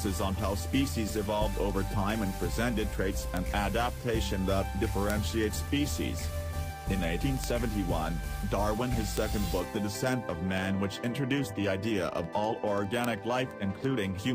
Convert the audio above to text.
on how species evolved over time and presented traits and adaptation that differentiate species. In 1871, Darwin his second book The Descent of Man which introduced the idea of all organic life including